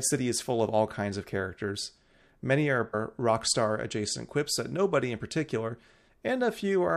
City is full of all kinds of characters, Many are bizarre, rock star adjacent quips at nobody in particular, and a few are